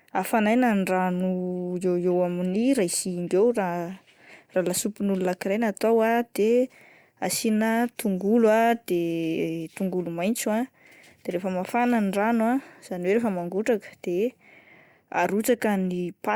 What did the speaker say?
afanaina ny rano eo eo amin'ny iray zinga eo raha lasopin'olona anankiray no atao ah de asiana tongolo ah de tongolo maintso ah de rehefa mafana ny rano ah izany hoe rehefa mangotraka de arotsaka ny